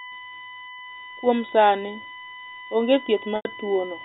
Kuom sani onge thieth mar tuwono.